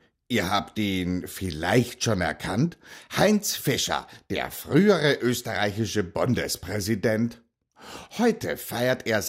ihr habt ihn vielleicht schon erkannt, Heinz Fischer, der frühere österreichische Bundespräsident. Heute feiert er